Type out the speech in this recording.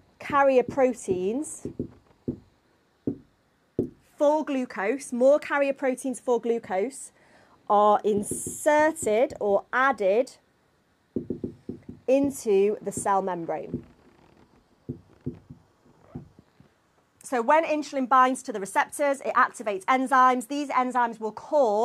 carrier proteins for glucose, more carrier proteins for glucose are inserted or added into the cell membrane. So when insulin binds to the receptors, it activates enzymes. These enzymes will cause